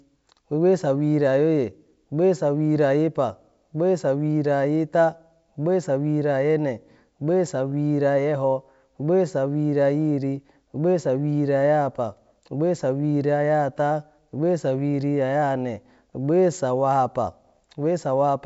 gbogbo oye sawihiri ayoye, gbogbo oye sawihiri ayepa, gbogbo oye sawihiri ayeta, gbogbo oye sawihiri ayene, gbogbo oye sawihiri ayeho, gbogbo oye sawihiri ayihiri, gbogbo oye sawihiri ayahapa, gbogbo oye sawihiri ayahata, gbogbo oye sawihiri ayahane, gbogbo oye sawahapa, gbogbo oye sawahapa